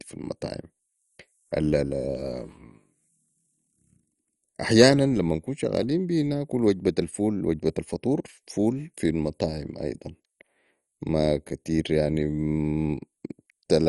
في المطاعم أحيانا لمن نكون شغالين بناكل وجبت الفطور في المطاعم فول أيضا ما كتير يعني زي